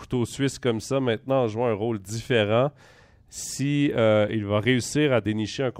couteau suisse comme ça, maintenant, en jouant un rôle différent, si il va réussir à dénicher un